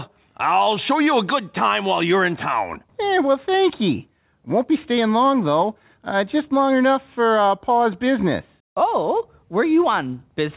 I'll show you a good time while you're in town. Eh, well, thank ye. Won't be staying long, though. Uh, just long enough for uh, Pa's business. Oh, were you on